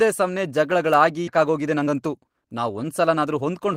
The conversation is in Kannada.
ಸಮ್ನೇ ಜಗ್ಳಗಳಾಗಿ ಸಾಕಾಗೋಗಿದೆ ನಂಗಂತೂ. ನಾವ್ ಒಂದ್ಸಲನಾದ್ರೂ ಹೊಂದ್ಕೊಂಡ್